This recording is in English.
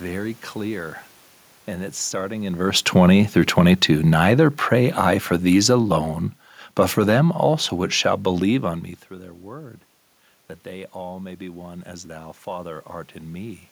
very clear, and it's starting in verse 20 through 22 Neither pray I for these alone, but for them also which shall believe on me through their word, that they all may be one as thou, Father, art in me,